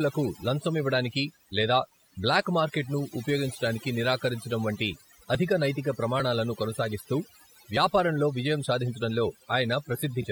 లంచం ఇవ్వడానికి లేదా బ్లాక్ మార్కెట్ను ఉపయోగించడానికి నిరాకరించడం వంటి అధిక నైతిక ప్రమాణాలను కొనసాగిస్తూ వ్యాపారంలో విజయం సాధించడంలో ఆయన ప్రసిద్ధిగాంచారు.